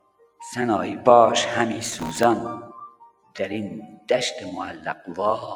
سنایی باش همی سوزان در این دشت معلق وار